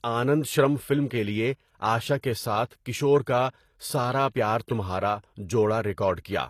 Anandashram film کے لیے آشا کے ساتھ کشور کا 'سارا پیار تمھارا' جوڑا ریکارڈ کیا۔